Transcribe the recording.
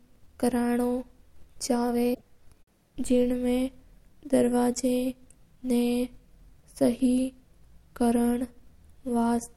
न ठिक कर ना वास्ता